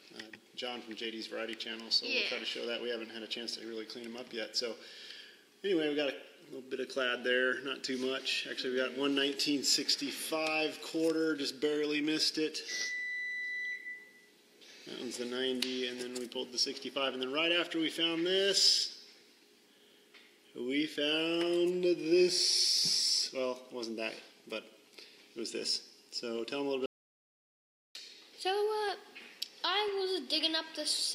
uh, John from JD's Variety Channel, so yeah. we'll try to show that. We haven't had a chance to really clean them up yet, so. Anyway, we got a little bit of clad there, not too much. Actually, we got 11965 quarter, just barely missed it. That one's the 90, and then we pulled the 65. And then right after we found this, we found this. Well, it wasn't that, but it was this. So tell them a little So uh, I was digging up the